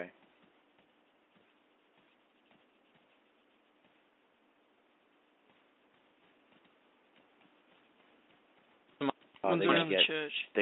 Oh, One's around the church. They're